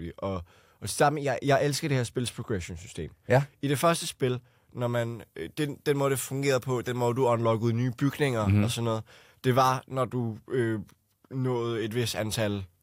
Og, og sammen, jeg, jeg elsker det her spils progression-system. Ja. I det første spil, når man, øh, den, den måde det fungerede på, den måde du unlockede nye bygninger mm-hmm. og sådan noget, det var, når du øh, nåede et vis antal